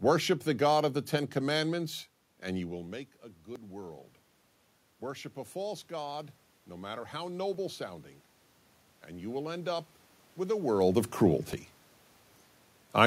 Worship the God of the Ten Commandments, and you will make a good world. Worship a false God, no matter how noble sounding, and you will end up with a world of cruelty. I'm